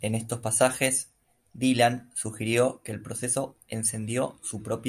En estos pasajes, Dylan sugirió que el proceso encendió su propia